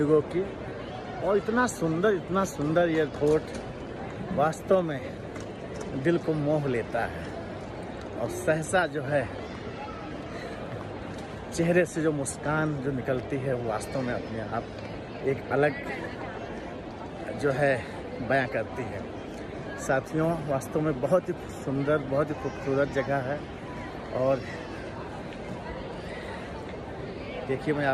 Indigo की और इतना सुंदर इतना सुंदर एयरपोर्ट वास्तव में दिल को मोह लेता है और सहसा जो है चेहरे से जो मुस्कान जो निकलती है वो वास्तव में अपने आप एक अलग जो है बयां करती है साथियों वास्तव में बहुत ही सुंदर बहुत ही खूबसूरत जगह है और देखिए मैं